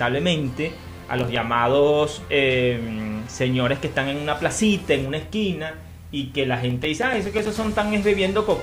lamentablemente, a los llamados em, señores que están en una placita, en una esquina, y que la gente dice, ah, eso que esos son tan es bebiendo